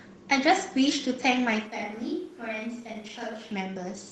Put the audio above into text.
I just wish to thank my family friends and church members